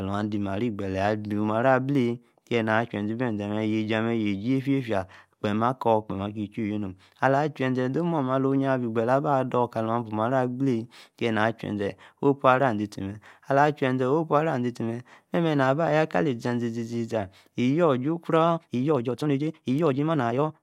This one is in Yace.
ademarto igbele, aboua-marı, ableyi, Kije naa, acheze, ibize mee, yasi amce, taa abi rii, yasi gefia akor, alachese, awaa opo array aziti mee, Okro ka